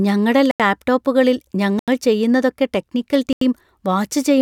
ഞങ്ങടെ ലാപ് ടോപ്പുകളിൽ ഞങ്ങൾ ചെയ്യുന്നതൊക്കെ ടെക്നിക്കൽ ടീം വാച്ച്